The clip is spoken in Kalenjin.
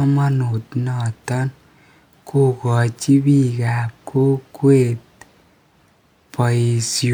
komonuut noton kogochi biik ab kokwet boishonik.